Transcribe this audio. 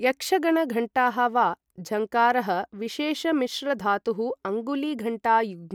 यक्षगणघण्टाः वा झङ्कारः, विशेषमिश्रधातुः अङ्गुलीघण्टायुग्मम्